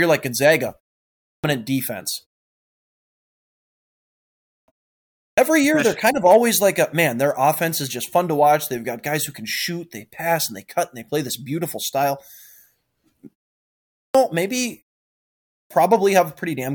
you're like Gonzaga, dominant defense? every year they're kind of always like a man, their offense is just fun to watch. They've got guys who can shoot, they pass and they cut and they play this beautiful style. know, maybe probably have a pretty damn